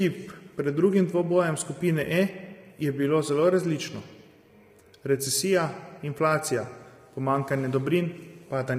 ekip pred drugim dvobojem skupine E je bilo zelo različno.